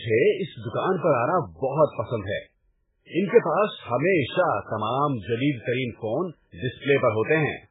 مجھے اس دکان پر آنا بہت پسند ہے۔ ان کے پاس ہمیشہ تمام جدید ترین فون ڈسپلے پر ہوتے ہیں۔